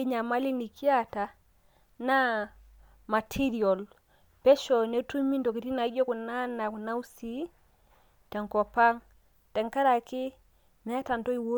nyamali nikiata naa material pesho netumi ntokitin kuna naijo taata kuna enaa kuna usii tenkop ang. Tenkaraki meeta ntoiwuo